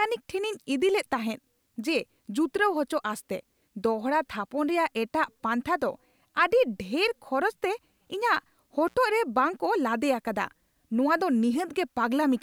ᱴᱷᱮᱱᱤᱧ ᱤᱫᱤ ᱞᱮᱫ ᱛᱟᱦᱮᱸ ᱡᱮ ᱡᱩᱛᱨᱟᱣ ᱦᱚᱪᱚ ᱟᱸᱥᱛᱮ, ᱫᱚᱦᱲᱟ ᱛᱷᱟᱯᱚᱱ ᱨᱮᱭᱟᱜ ᱮᱴᱟᱜ ᱯᱟᱱᱛᱷᱟ ᱫᱚ ᱟᱹᱰᱤ ᱰᱷᱮᱨ ᱠᱷᱚᱨᱪᱟᱛᱮ ᱤᱧᱟᱹᱜ ᱦᱚᱴᱚᱜ ᱨᱮ ᱵᱟᱝ ᱠᱚ ᱞᱟᱫᱮ ᱟᱠᱟᱫᱟ! ᱱᱚᱶᱟ ᱫᱚ ᱱᱤᱦᱟᱹᱛ ᱜᱮ ᱯᱟᱜᱽᱞᱟᱢᱤ